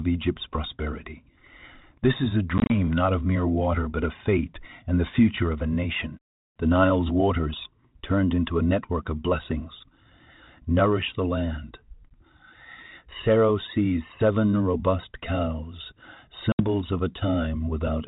of Egypt's prosperity. This is a dream not of mere water, but of fate and the future of a nation. The Nile's waters, turned into a network of blessings, nourish the land. Pharaoh sees seven robust cows, symbols of a time without